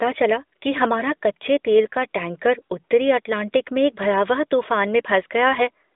चला कि हमारा कच्चे तेल का टैंकर उत्तरी अटलांटिक में एक भयावह तूफान में फंस गया है